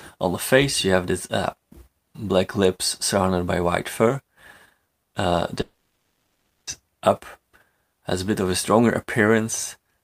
On the face you have this uh, black lips surrounded by white fur. Uh, the up has a bit of a stronger appearance.